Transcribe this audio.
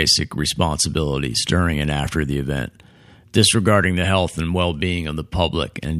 basic responsibilities during and after the event, disregarding the health and well-being of the public and